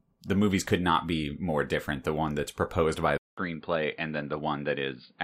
the movies could not be more different the one that's proposed by the screenplay and then the one that is